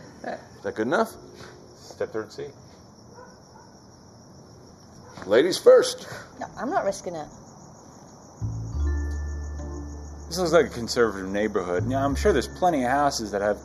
Is that good enough? Step third C. Ladies first. No, I'm not risking it. This looks like a conservative neighborhood. Now, I'm sure there's plenty of houses that have